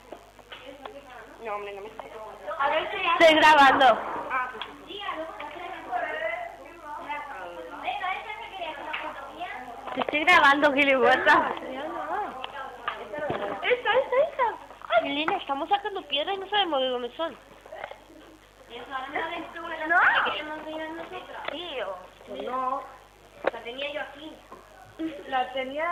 No, hombre, no me estoy grabando. Estoy grabando. Ah, pues estoy grabando, Esta, esta, esta. estamos sacando piedras y no sabemos de dónde son no. La tenía yo aquí. La tenía...